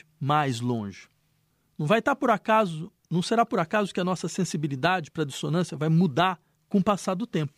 mais longe? Não vai estar tá por acaso, não será por acaso que a nossa sensibilidade para a dissonância vai mudar com o passar do tempo.